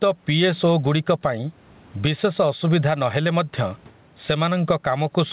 ପିଏସ୍ଓଗୁଡ଼ିକ ପାଇଁ ବିଶେଷ ଅସୁବିଧା ନ ହେଲେ ମଧ୍ୟ ସେମାନଙ୍କ କାମକୁ